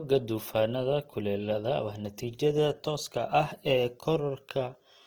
duufaannada kulaaladu waa natiijada tooska ah ee kororka